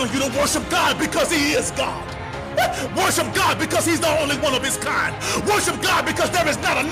you to worship God because he is God. Worship God because he's the only one of his kind. Worship God because there is not